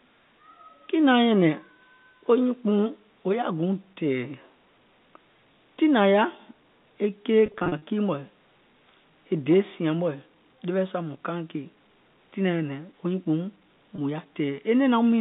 tiŋ naŋ nyɛ̀nɛ̀ŋ wo nyuùnkpùuŋ wò yaȧ guùŋ tɛ̀ɛ̀, tiŋ nȧŋ yaȧ, e keì kȧìŋ kii mɔ̀ɛ̀, e deè sìȧŋ mɔ̀ɛ̀, ɗewɛɛ̀ sua mùŋ kaàìŋ keì, tiŋ naŋ nyɛ̀nɛ̀ŋ nyuùnkpùuŋ mùŋ yaà tɛ̀ɛ̀, e nɛ̀ɛŋ naum mììnè